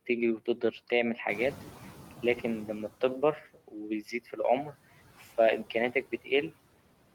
تجري وتقدر تعمل حاجات لكن لما بتكبر وبتزيد في العمر فا إمكانياتك بتقل